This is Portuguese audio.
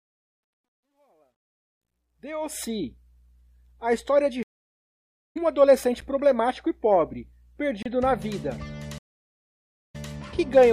jogo o filme se desenrola. D.O.C. A história de um adolescente problemático e pobre, perdido na vida, que ganha